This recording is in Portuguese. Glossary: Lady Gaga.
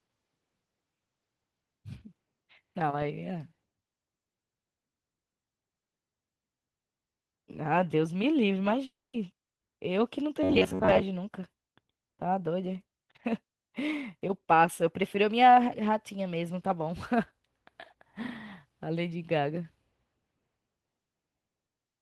Não, aí, é. ah, Deus me livre, imagina aí. Eu que não teria essa coragem nunca. Tá doida? Eu passo, eu prefiro a minha ratinha mesmo, tá bom? A Lady Gaga.